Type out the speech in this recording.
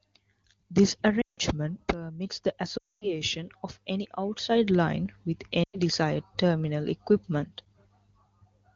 This arrangement permits the association of any outside line with any desired terminal equipment.